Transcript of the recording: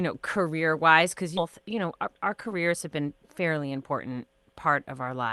know, career wise, because both, you know, our, our careers have been fairly important part of our